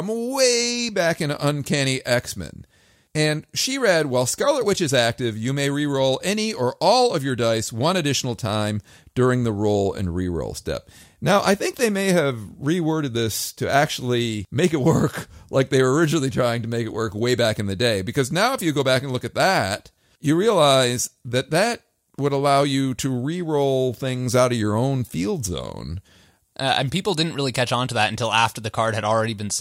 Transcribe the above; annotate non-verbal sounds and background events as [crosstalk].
way back in Uncanny X Men. And she read While Scarlet Witch is active, you may reroll any or all of your dice one additional time during the roll and reroll step. Now, I think they may have reworded this to actually make it [laughs] work like they were originally trying to make it work way back in the day. Because now, if you go back and look at that, you realize that that would allow you to re-roll things out of your own field zone uh, and people didn't really catch on to that until after the card had already been